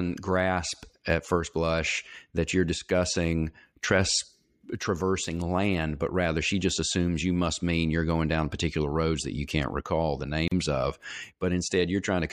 grasp at first blush that you're discussing trespass traversing land, but rather she just assumes you must mean you're going down particular roads that you can't recall the names of. But instead, you're trying to